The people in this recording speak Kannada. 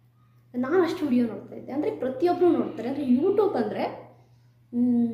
ನಾನು ಅಷ್ಟು ವಿಡಿಯೋ ನೋಡ್ತಾ ಇದ್ದೆ ಅಂದರೆ ಪ್ರತಿಯೊಬ್ಬರು ನೋಡ್ತಾರೆ ಅಂದರೆ ಯೂಟ್ಯೂಬ್ ಅಂದರೆ